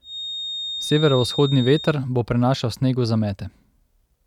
Severovzhodni veter bo prenašal sneg v zamete.